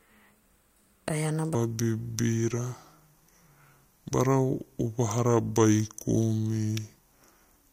ae a naba bebeera bara o vahara beiko me.